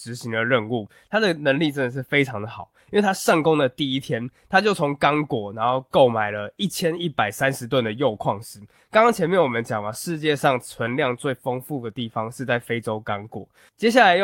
执行了任务。他的能力真的是非常的好。因为他上工的第一天，他就从刚果然后购买了一千一百三十吨的铀矿石。刚刚前面我们讲嘛，世界上存量最丰富的地方是在非洲刚果。接下来